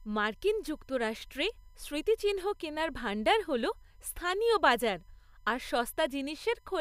মার্কিন যুক্তরাষ্ট্রে স্মৃতিচিহ্ন কেনার ভাণ্ডার হল স্থানীয় বাজার আর সস্তা জিনিসের